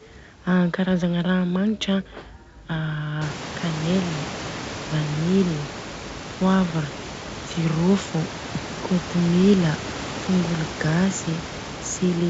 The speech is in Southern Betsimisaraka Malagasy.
A ankarazagna ra magnitra an, a kanele, vanille, poivre, jirofo, kôtimila, tongolo gasy, selery,